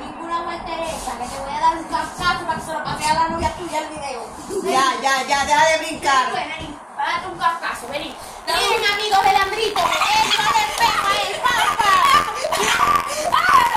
ninguna voltereta, que te voy a dar un cascazo para que se lo pase a la novia tuya el video. Ya, ya, ya, deja de brincar. Sí, Para darte un cascazo, vení. Miren, amigos del Landrito. él no le pega el papa.